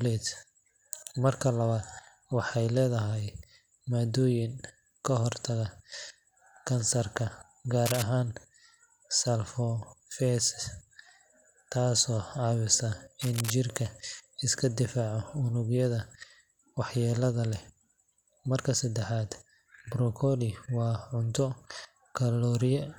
folate. Marka labaad, waxay leedahay maaddooyin ka hortaga kansarka, gaar ahaan sulforaphane, taasoo caawisa in jirku iska difaaco unugyada waxyeellada leh. Marka saddexaad, broccoli waa cunto kalooriyo